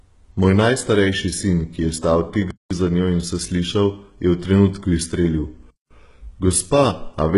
Moj najstarejši sin, ki je stal tik za njo in vse slišal, je v trenutku izstrelil: 'Gospa, a